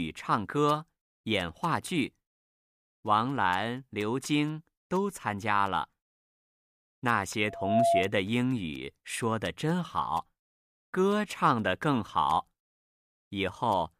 语唱歌演话剧，王兰、刘晶都参加了。那些同学的英语说的真好，歌唱的更好。以后